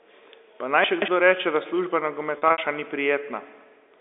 Pa naj še kdo reče, da služba nogometaša ni prijetna!